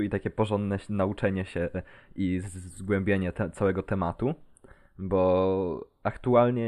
i takie porządne nauczenie się i zgłębienie te całego tematu, bo aktualnie